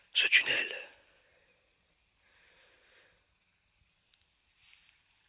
ce tunnel.